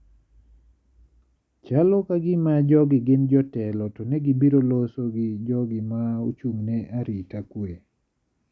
chalo ka gima jogi gi jotelo to negibiro loso gi jogi mochung ne arita kwe